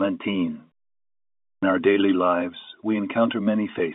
19. In our daily lives, we encounter many faces.